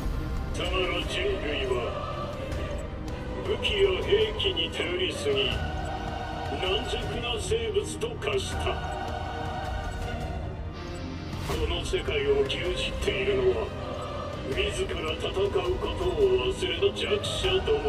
様ら人類は武器や兵器に頼りすぎ軟弱な生物と化したこの世界を牛耳っているのは自ら戦うことを忘れた弱者ども